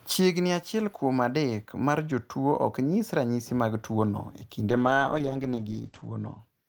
Chiegni achiel kuom adek mar jotuo ok nyis ranyisi mag tuwono e kinde ma oyangnegi tuwono.